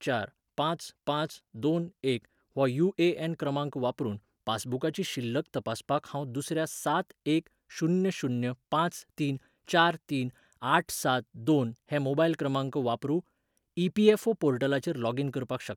चार पांच पांच दोन एक हो यू.ए.एन. क्रमांक वापरून पासबुकाची शिल्लक तपासपाक हांव दुसऱ्या सात एक शुन्य शुन्य पांचं तीन चार तीन आठ सात दोन हे मोबायल क्रमांक वापरू ई.पी.एफ.ओ. पोर्टलाचेर लॉगिन करपाक